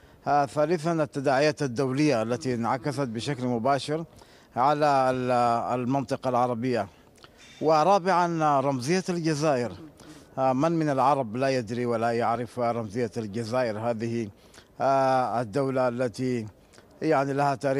آه، ثالثا التداعيات الدولية التي انعكست بشكل مباشر على المنطقة العربية ورابعا رمزية الجزائر من من العرب لا يدري ولا يعرف رمزية الجزائر هذه الدولة التي يعني لها تاريخ